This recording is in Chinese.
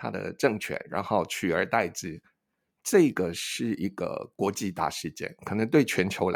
他的政权，然后取而代之。这个是一个国际大事件，可能对全球